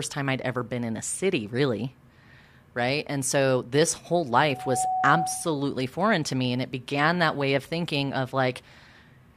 time I'd ever been in a city, really. Right. And so this whole life was absolutely foreign to me. And it began that way of thinking of like,